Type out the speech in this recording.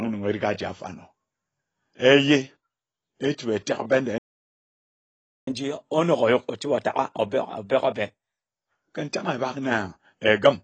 onoga erika ajia afanor. Eye echibi etek Bendeghe njii onok oyuk ochiba otaka obek obeko obe, ken jange ebam nyia egim